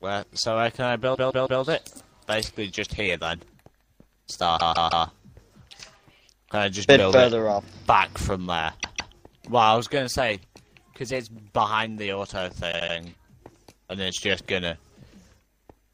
Where? So where can I build it? Basically, just here then. Star. Can I just Bit build further it up. back from there? Well, I was gonna say, because it's behind the auto thing, and it's just gonna.